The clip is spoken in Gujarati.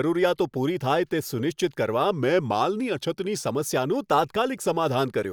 જરૂરિયાતો પૂરી થાય તે સુનિશ્ચિત કરવા મેં માલની અછતની સમસ્યાનું તાત્કાલિક સમાધાન કર્યું.